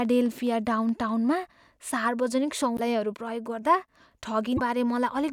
Philadelphia डाउनटाउनमा सार्वजनिक शौचालयहरू प्रयोग गर्दा ठगिनेबारे मलाई अलिक